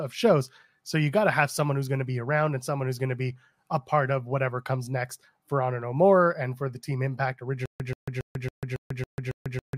of shows. So you got to have someone who's going to be around and someone who's going to be a part of whatever comes next for Honor No More and for the Team Impact originals.